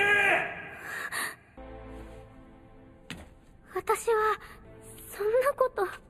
ー私はそんなこと